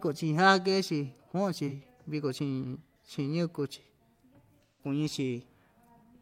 chi'in ja kee‑chi ku'un‑chi viko chi'in chi'in ñɨvɨ kuu‑chi kuñi‑chi